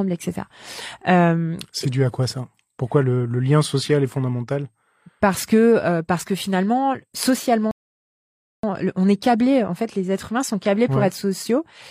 etc. c'est dû à quoi ça Pourquoi le lien social est fondamental parce que euh, parce que finalement socialement on est câblé en fait les êtres humains sont câblés pour être sociaux